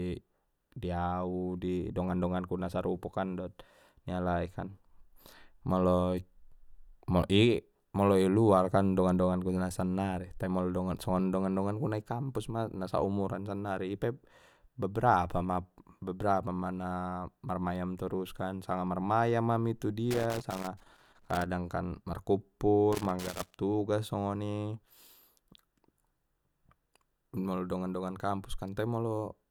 di-di au di dongan donganku na sarupo kan dot ni alai kan molo i molo iluar kan dongan donganku na sannari tai molo songon dongan donganku na i kampus ma na saumuran sannari ipe beberapa ma beberapa ma na marmayam torus sanga marmayam ami tudia sanga kadang kan markuppul manggarap tugas songoni molo dongan dongan kampuskan tai molo.